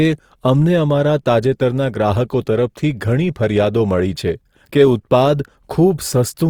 અમને અમારા તાજેતરના ગ્રાહકો તરફથી ઘણી ફરિયાદો મળી છે, કે ઉત્પાદ ખૂબ સસ્તું